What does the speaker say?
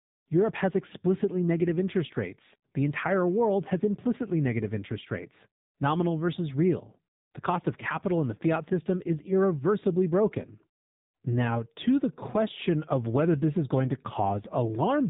Europe has explicitly negative interest rates. The entire world has implicitly negative interest rates, nominal versus real. The cost of capital in the fiat system is irreversibly broken. Now, to the question of whether this is going to cause alarm